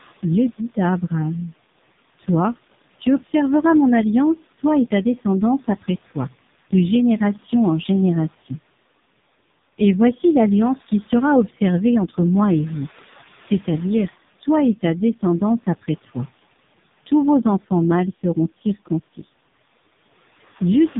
Dieu dit à Abraham Toi, tu observeras mon alliance, toi et ta descendance après toi, de génération en génération. Et voici l'alliance qui sera observée entre moi et vous, c'est-à-dire toi et ta descendance après toi tous vos enfants mâles seront circoncis. Dieu dit